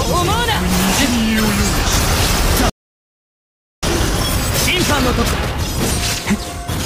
思うなさ審判の時だ